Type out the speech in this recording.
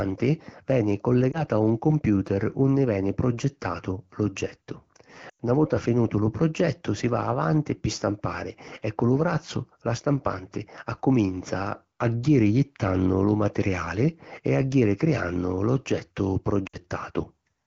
veni collegata a un computer unni veni progettatu l'oggettu. Na vota finutu lu progettu, si va avanti pi stampari e cu lu vrazzu, la stampanti accuminza a jiri [leggasi: a gghiri] jittannu lu materiali e jiri criannu l'oggettu progettatu.